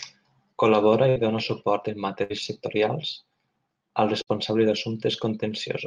Col·labora i dóna suport en matèries sectorials al responsable d'assumptes contenciosos.